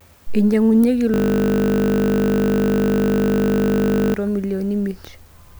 Einyang'unyieki ilo o milioni miet